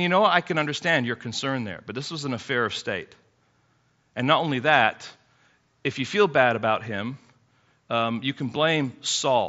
you know, I can understand your concern there, but this was an affair of state. And not only that, if you feel bad about him, um, you can blame Saul.